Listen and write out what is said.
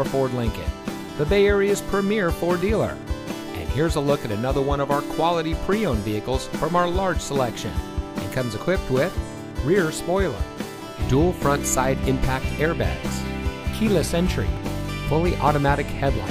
Ford Lincoln, the Bay Area's premier Ford dealer. And here's a look at another one of our quality pre owned vehicles from our large selection. And comes equipped with rear spoiler, dual front side impact airbags, keyless entry, fully automatic headlights,